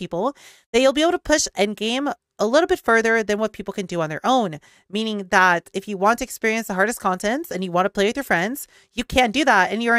people that you'll be able to push endgame a little bit further than what people can do on their own. Meaning that if you want to experience the hardest contents and you want to play with your friends, you can do that and you're